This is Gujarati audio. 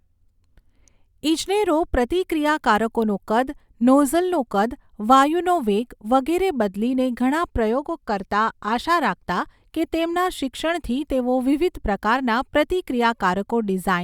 ઇજનેરો પ્રતિક્રિયાકારકોનું કદ, નોઝલનું કદ, વાયુનો વેગ વગેરે બદલીને ઘણા પ્રયોગો કરતા, આશા રાખતા કે તેમના શિક્ષણથી તેઓ વિવિધ પ્રકારના પ્રતિક્રિયાકારકો ડિઝાઇન